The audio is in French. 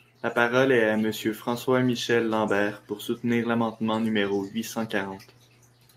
La parole est à Monsieur François-Michel Lambert, pour soutenir l’amendement numéro huit cent quatre.